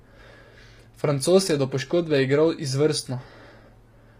Francoz je do poškodbe igral izvrstno.